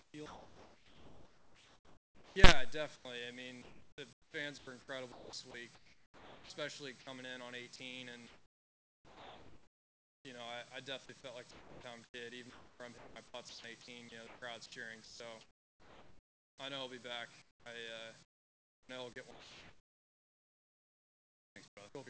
feel like that to you of how much support you got? Yeah, definitely. I mean, the fans were incredible this week, um, especially coming in on 18 and. Um, you know, I, I, definitely felt like the hometown kid. Even before I'm hitting my putts on 18, you know, the crowd's cheering. So um, I know I'll be back. I, uh, I know I'll get one soon. Thanks, bro. Cool.